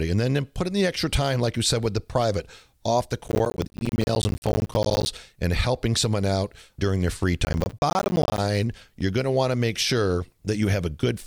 And then put in the extra time, like you said, with the private off the court with emails and phone calls and helping someone out during their free time. But bottom line, you're going to want to make sure that you have a good